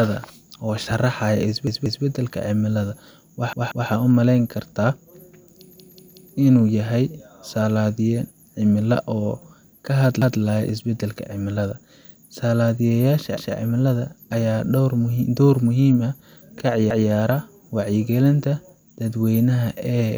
oo sharaxaya isbeddelada cimilada, waxaad u malayn kartaa in uu yahay saadaaliye cimilada oo ka hadlaya isbeddelada cimilada. Saadaaliyeyaasha cimilada ayaa door muhiim ah ka ciyaara wacyigelinta dadweynaha ee